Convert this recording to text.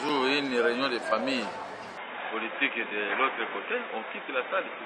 toujours une réunion des familles politiques de l'autre côté, on quitte la salle, c'est